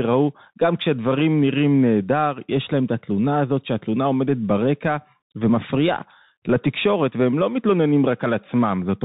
ייראו, גם כשהדברים נראים נהדר, יש להם את התלונה הזאת שהתלונה עומדת ברקע ומפריעה. לתקשורת והם לא מתלוננים רק על עצמם, זאת